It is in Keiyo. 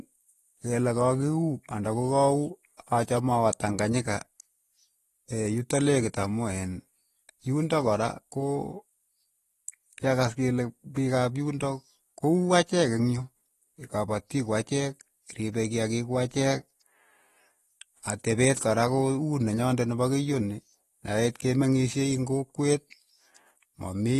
ke le ka kiuu anda ko ka uu achame awa tanganyika yuto lekit amu iin yundok kora ko kyaakas kele piik ap yundok ko uu achek eng' yu, kapatik ku achek, riipe kiyaik ku achek, atepet kora ko uu nenyondet nepo keiyo ni yeit kemeng'ishei eng' kokwet ma